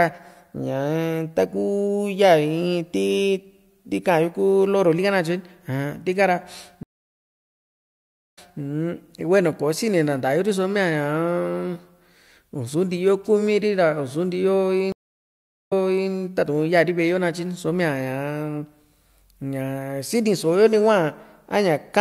ñaa taku ya in ti tika yo ku loro tika nakatye ni ña tika ra hueno kò´o sini ntanta yo mia ñaa ni suunti yo kumíri ra ni suu ntii yo tatu´n yaa ri v´e yo nakatye so míaa ñaa ña sini so´o yo ni hua a ña